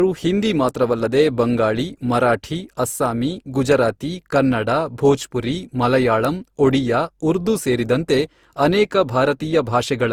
ಹಿಂದಿ ಮಾತ್ರವಲ್ಲದೆ, ಬಂಗಾಳಿ, ಮರಾಠಿ, ಅಸ್ಸಾಮಿ, ಗುಜರಾತಿ, ಕನ್ನಡ, ಭೋಜ್ಪುರಿ, ಮಲಯಾಳಂ, ಒಡಿಯಾ, ಉರ್ದು ಸೇರಿದಂತೆ ಅನೇಕ ಭಾರತೀಯ ಭಾಷೆಗಳಲ್ಲಿ